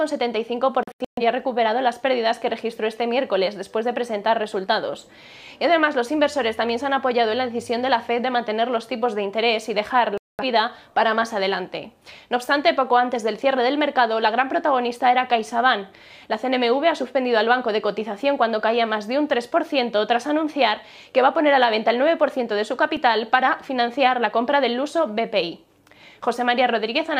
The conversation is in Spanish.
3,75% y ha recuperado las pérdidas que registró este miércoles después de presentar resultados. Y además, los inversores también se han apoyado en la decisión de la Fed de mantener los tipos de interés y dejar la subida para más adelante. No obstante, poco antes del cierre del mercado, la gran protagonista era CaixaBank. La CNMV ha suspendido al banco de cotización cuando caía más de un 3% tras anunciar que va a poner a la venta el 9% de su capital para financiar la compra del uso BPI. José María Rodríguez,